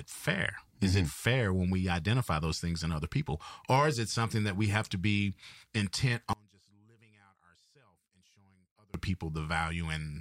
fair? Is mm-hmm. it fair when we identify those things in other people? Or is it something that we have to be intent on just living out ourselves and showing other people the value and